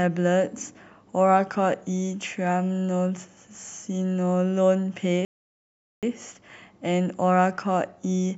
Tablets Oracort E Triamcinolone Paste and Oracort E